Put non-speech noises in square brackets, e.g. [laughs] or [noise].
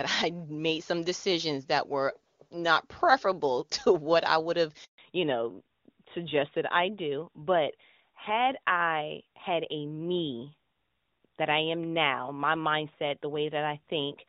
[laughs] I made some decisions that were not preferable [laughs] to what I would have, you know, suggested I do. But had I had a me that I am now, my mindset, the way that I think,